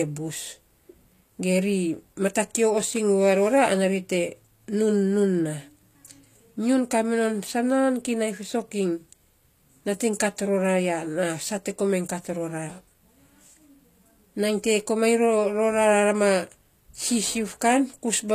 bus, ge ri mata kio osing varora ana ri te nun nun naa. Nyiun kaminon saanan fiisok ainy, nating kat rora ya na saa te komainy kat rora. Nainy te komainy rama sisiuf kan, kus